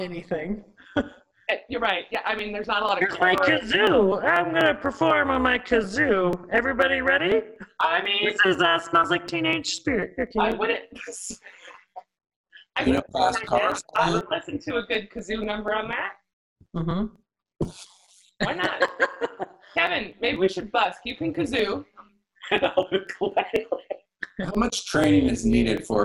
anything. Eh, you're right. Yeah, I mean, there's not a lot of. Here's my kazoo. I'm gonna perform on my kazoo. Everybody ready? I mean, this is uh, smells like teenage spirit. You're I wouldn't. I you know, fast cars. I would listen to a good kazoo number on that. Mm-hmm. Why not, Kevin? Maybe we should busk. You can kazoo. How much training is needed for